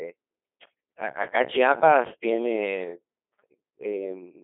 a- acá Chiapas tiene, eh,